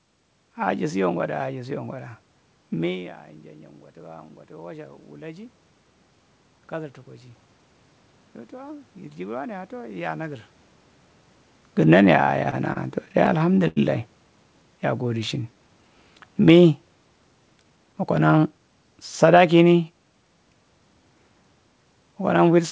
jasi yoo ngo’tda’ya jasi yoo ngwa’tda mi aa inja’inja ngotuka ngotuka watza ku- wulaji kadar tukoji yo to a;’a yi wulaji kadar tukoji yo to a;a waanae ya nagir gunan’ya aa yaa’na’a to dayi alahamdullai yaa gode’chin mi mokonaa sadaakini mokona uvir